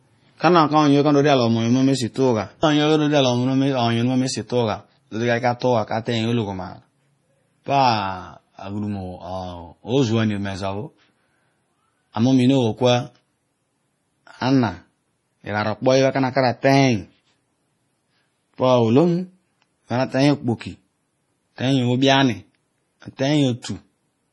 aghudun mobho izuan mezo bho, ami umiin ughol kua ana, iraar okpo ibha ka ana na kar ateeny po olomu, ibha ana na teeny okpoki, ateeny oobi ani, ateey otu